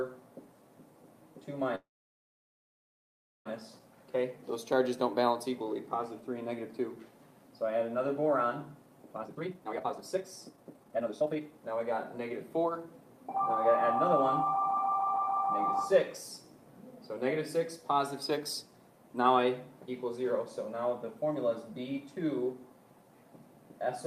2 minus. Okay? Those charges don't balance equally, positive 3 and negative 2. So I add another boron, positive 3. Now I got positive 6. Add another sulfate. Now I got negative 4. Now I got to add another one negative 6. So negative 6, positive 6, now I equals 0. So now the formula is B2